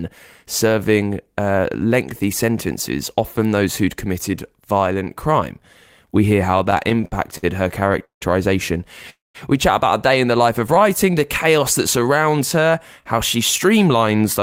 serving uh, lengthy sentences, often those who'd committed violent crime. We hear how that impacted her characterization. We chat about a day in the life of writing, the chaos that surrounds her, how she streamlines